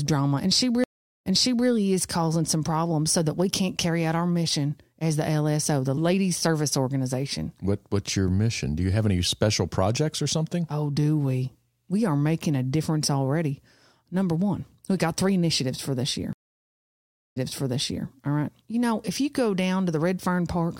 drama and she really is causing some problems so that we can't carry out our mission as the LSO, the Ladies Service Organization. What what's your mission? Do you have any special projects or something? Oh, do we? We are making a difference already. Number one, we got three initiatives for this year. All right. You know, if you go down to the Red Fern Park